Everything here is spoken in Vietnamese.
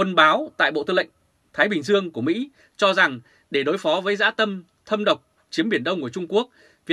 quân báo tại Bộ Tư lệnh Thái Bình Dương của Mỹ, cho rằng để đối phó với dã tâm thâm độc chiếm Biển Đông của Trung Quốc, Việt